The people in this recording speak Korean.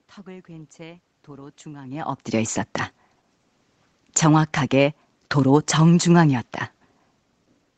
턱을 괜채 도로 중앙에 엎드려 있었다. 정확하게 도로 정중앙이었다.